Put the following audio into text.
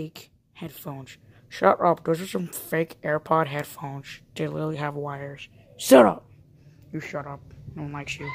headphones. Shut up, those are some fake AirPod headphones. They literally have wires. Shut up! You shut up, no one likes you.